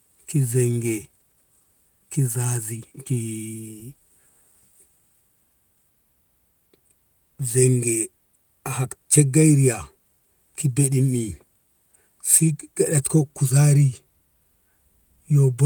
ki zange ki zazi kii zange a hakce gai riyya ki bidimni si gaɗakko k- ku zari yo